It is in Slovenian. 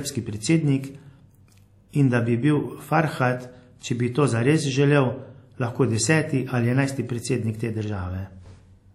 srbski predsednik in da bi bil Farhad, če bi to zares želel, lahko deseti ali enajsti predsednik te države.